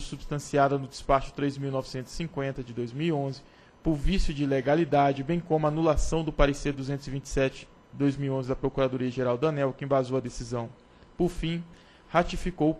consubstanciada no despacho 3.950 de 2011, por vício de ilegalidade, bem como a anulação do parecer 227 2011 da Procuradoria-Geral da ANEL, que embasou a decisão. Por fim, ratificou o